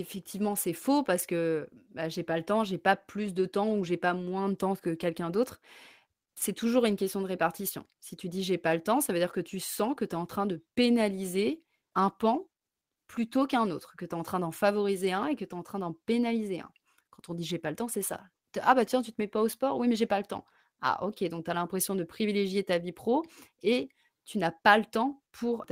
effectivement c'est faux parce que bah, j'ai pas le temps, j'ai pas plus de temps ou j'ai pas moins de temps que quelqu'un d'autre. C'est toujours une question de répartition. Si tu dis j'ai pas le temps, ça veut dire que tu sens que tu es en train de pénaliser un pan plutôt qu'un autre, que tu es en train d'en favoriser un et que tu es en train d'en pénaliser un. Quand on dit j'ai pas le temps, c'est ça. Ah bah tiens, tu te mets pas au sport Oui, mais j'ai pas le temps. Ah ok, donc tu as l'impression de privilégier ta vie pro et tu n'as pas le temps pour ta